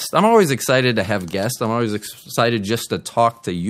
I'm always excited to have guests, I'm always excited just to talk to you